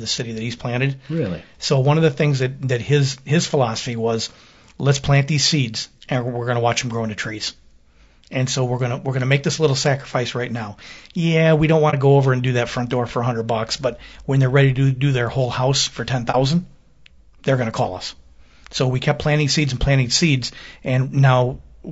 the city that he's planted. Really? So one of the things that that his his philosophy was, let's plant these seeds and we're going to watch them grow into trees. And so we're gonna we're gonna make this little sacrifice right now. Yeah, we don't want to go over and do that front door for hundred bucks, but when they're ready to do their whole house for ten thousand, they're gonna call us. So we kept planting seeds and planting seeds, and now